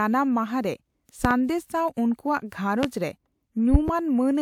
ᱡᱟᱱᱟᱢ ᱢᱟᱦᱟ ᱨᱮ ᱥᱟᱸᱫᱮᱥ ᱥᱟᱣ ᱩᱱᱠᱩᱣᱟᱜ ᱜᱷᱟᱨᱚᱸᱡᱽ ᱨᱮ ᱧᱩᱢᱟᱱ ᱢᱟᱹᱱ